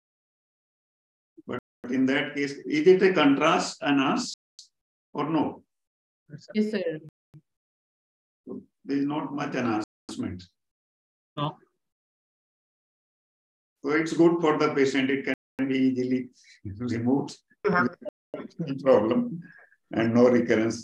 But in that case, is it a contrast on us or no? Yes, sir. there is not much enhancement. No. So it's good for the patient. It can be easily removed you have problem and no recurrence.